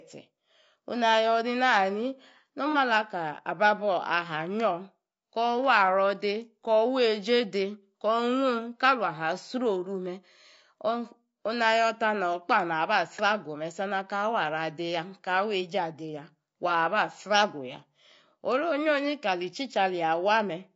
ona yoor neinahani no mu ala babo aha yoor wa'aro dei ko weijei dei koor gung kalung aha sroo ne me. Onu na yoor ta nor kpa aba sragu me sa ni ya aka waro adei ya ka weijei a'deiya waba sra aguya ori onyoyi kali ichi tcha aleyi wa me